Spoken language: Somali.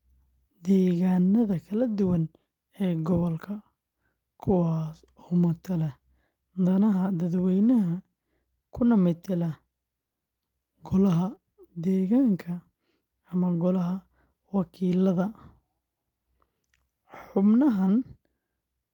deegaannada kala duwan ee gobolka kuwaas oo matala danaha dadweynaha kuna metela golaha deegaanka ama golaha wakiilada ee county-ga. Xubnahan